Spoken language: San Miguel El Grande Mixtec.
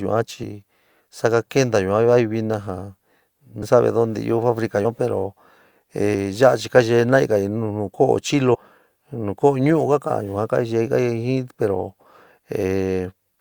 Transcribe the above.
yua chi sasta kinta vor vai vino sabe donde io fabrica yua pero ee yora chi kayee noiga noni koto chito no koto vou kakota yua kayeeagai sii pero ee